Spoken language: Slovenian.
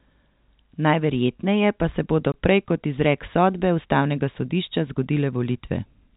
Najverjetneje pa se bodo prej kot izrek sodbe ustavnega sodišča zgodile volitve.